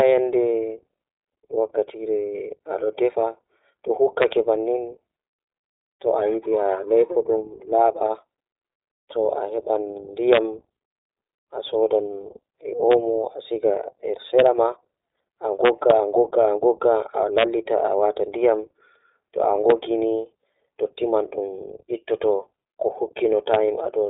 a yi'i ndiyam, to mi yetti a yi'ude ngari e ɗum waɗi go'oto, ko honde teeltaa woni. A ɗaɓɓiti pan e reɓe to ɓe taƴi ko duuɓi e walla sɛddu walla ɗiɗi ɗoo laɓɓi duuɓi. Kadi duuɓi don, a waɗa teeltaa, e tawa a waddi e wone e jam. Ko ƴeewde, a waawa jooɗude ɗum kadi moftaa kala, suɓo hala ton